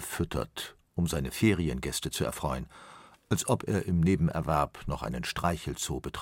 angefüttert, um seine Feriengäste zu erfreuen, als ob er im Nebenerwerb noch einen Streichelzoo